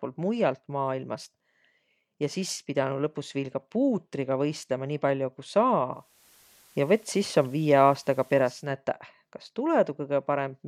puult muialt maailmast. Jas sis pidänüq lõpus ka puutriga võistlõma, nii pall'o, ku saa. Ja vet sis om viie aastaga peräst nätäq, kas tulõ tuu kõgõ parõmb